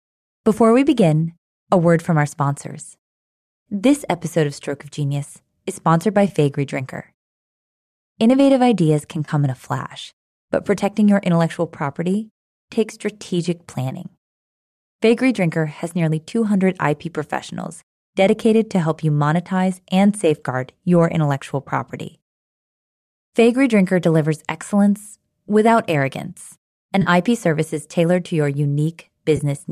Before we begin, a word from our sponsors. This episode of Stroke of Genius is sponsored by Faegre Drinker. Innovative ideas can come in a flash, but protecting your intellectual property takes strategic planning. Faegre Drinker has nearly 200 IP professionals dedicated to help you monetize and safeguard your intellectual property. Faegre Drinker delivers excellence without arrogance and IP services tailored to your unique business